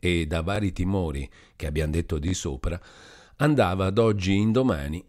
e da vari timori che abbiamo detto di sopra, andava d'oggi in domani